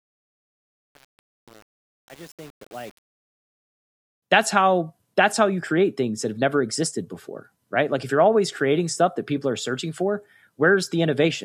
regardless of the feedback that you get. I just think that like that's how that's how you create things that have never existed before, right? Like if you're always creating stuff that people are searching for, where's the innovation?